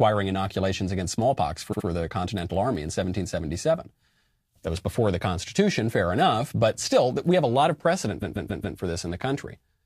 requiring inoculations against smallpox for the Continental Army in 1777. That was before the Constitution, fair enough, but still, we have a lot of precedent for this in the country.